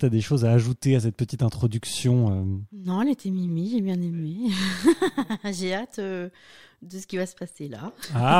tu as des choses à ajouter à cette petite introduction euh Non, elle était mimi, j'ai bien aimé. j'ai hâte euh, de ce qui va se passer là.